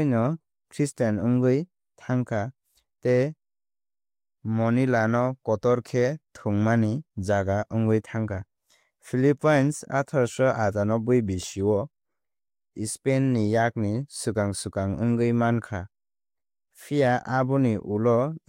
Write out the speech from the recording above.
bagwino khristan wngwi thangkha tei Manila no kotor khe thwngmani jaga wngwi thangkha. Philippines atharosho atano nobbui bisio Spain ni yakni swkang swkang wngwi mankha. Phiya aboni ulo